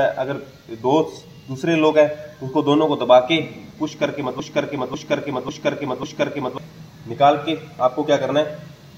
है अगर दो दूसरे लोग हैं उनको दोनों को दबा के पुश करके मतलब निकाल के आपको क्या करना है